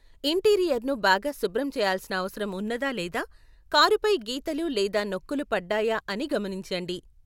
ఇంటీరియర్ను బాగా శుభ్రం చేయాల్సిన అవసరం ఉన్నదా లేదా, కారుపై గీతలు లేదా నొక్కులు పడ్డాయా అని గమనించండి.